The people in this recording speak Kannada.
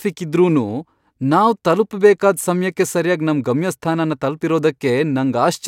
ಇದ್ರೂನು, ನಾವ್ ತಲ್ಪುಬೇಕಾದ್ ಸಮ್ಯಕ್ಕೆ ಸರ್ಯಾಗ್ ನಮ್ ಗಮ್ಯಸ್ಥಾನನ್ ತಲ್ಪಿರೋದಕ್ಕೆ ನಂಗ್